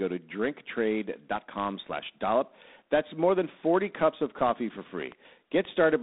go to drinktrade.com slash dollop. That's more than 40 cups of coffee for free. Get started